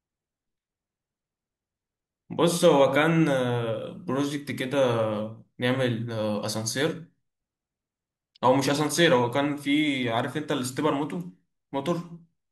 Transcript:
بص هو كان آه، بروجكت كده نعمل آه، اسانسير او مش اسانسير هو كان في عارف انت الاستبر موتور موتور